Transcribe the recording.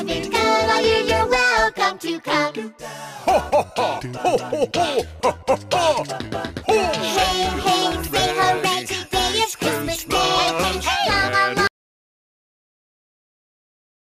haven't come all year, you're welcome to come. Ho, ho, ho! Ho, ho, ho! Ho, ho, ho! Hey, hey, say hooray, today is Christmas Day. Hey, hey, come along